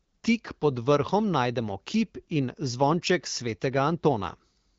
Tik pod vrhom najdemo kip in zvonček svetega Antona.